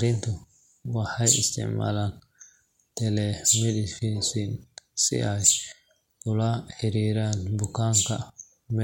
waxay isticmaalaan telemedicine si ay ula xiriiraan bukaanka